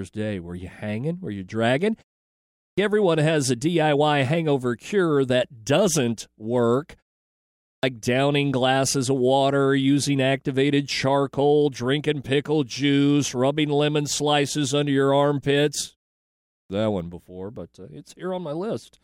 Day? Were you hanging? Were you dragging? everyone has a DIY hangover cure that doesn't work. like downing glasses of water, using activated charcoal, drinking pickle juice, rubbing lemon slices under your armpits. that one before, but uh, it's here on my list.